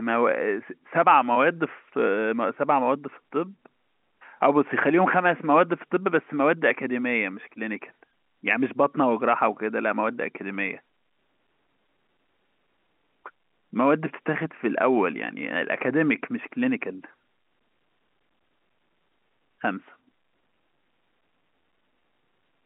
مو... س- سبع مواد في آه، مو- سبع مواد في الطب او بصي خليهم خمس مواد في الطب بس مواد اكاديمية مش كلينيكال يعني مش باطنة وجراحة وكده لا مواد اكاديمية مواد بتتاخد في الاول يعني الاكاديميك مش كلينيكال خمسة